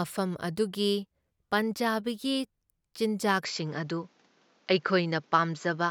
ꯃꯐꯝ ꯑꯗꯨꯒꯤ ꯄꯟꯖꯥꯕꯤꯒꯤ ꯆꯤꯟꯖꯥꯛꯁꯤꯡ ꯑꯗꯨ ꯑꯩꯈꯣꯏꯅ ꯄꯥꯝꯖꯕ